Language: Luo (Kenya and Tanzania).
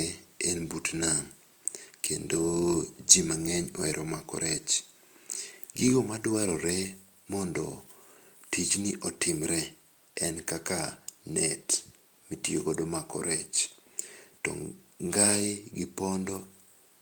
en but nam kendo jimang'eny ohero mako rech. Gigo madwarore mondo tijni otimre en kaka net mitiyodo mako rech. To ngai gi pondo